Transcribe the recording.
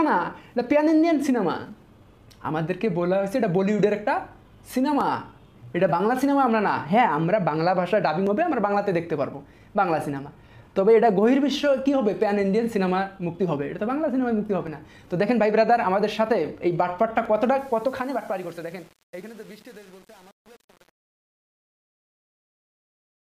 না এটা pan Indian cinema আমাদেরকে বলা হয়েছে এটা বলিউডের একটা সিনেমা এটা বাংলা সিনেমা আমরা না হ্যাঁ আমরা বাংলা ভাষা ডাবিং হবে আমরা বাংলাতে দেখতে পারবো বাংলা সিনেমা তবে এটা বিশ্ব কি হবে প্যান ইন্ডিয়ান সিনেমা মুক্তি হবে এটা তো বাংলা সিনেমায় মুক্তি হবে না তো দেখেন ভাই ব্রাদার আমাদের সাথে এই বাটপাটটা কতটা কতখানি বাটপারি করছে দেখেন এখানে তো বিশটি দেশ বলছে আমার পুরাই সন্দেহ আছে বিশটি দেশ না এজ